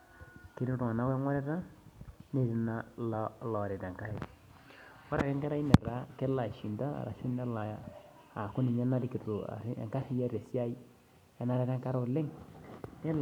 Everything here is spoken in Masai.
Ketii iltung'anak ong'orita, netii naa iloorita enkare. Ore tenkerai nataa kelo aishindana ashu nelo aku ninye narikito enkarriyia tesiai enarata enkare oleng, nelo